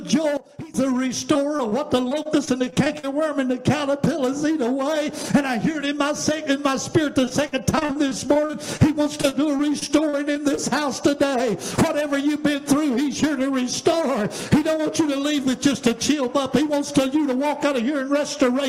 Joel, he's a restorer of what the locust and the cankerworm and the caterpillars eat away. And I hear it in my, in my spirit the second time this morning. He wants to do a restoring in this house today. Whatever you've been through, he's here to restore. He don't want you to leave with just a chill bump. He wants to, you to walk out of here in restoration.